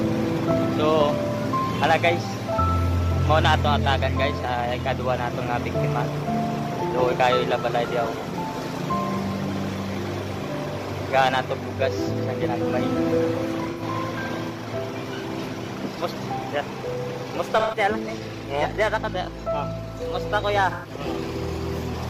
So, ala guys. Mao na atong atagan guys, ay ah, kaduwa na atong biktima. Doon kayo ilabalay di ako. Gana to bugas sa ginagmay. Must, ya. Musta alam eh. Yeah. Di alam ka di. Musta kuya.